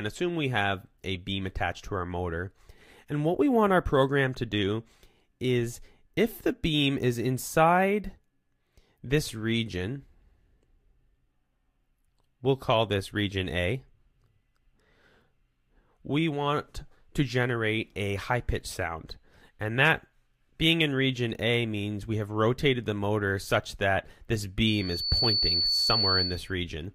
assume we have a beam attached to our motor. And what we want our program to do is if the beam is inside this region, we'll call this region A, we want to generate a high pitch sound. And that being in region A means we have rotated the motor such that this beam is pointing somewhere in this region.